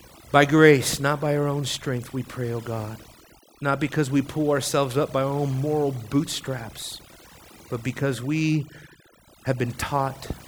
By grace, not by our own strength, we pray, O oh God. Not because we pull ourselves up by our own moral bootstraps, but because we have been taught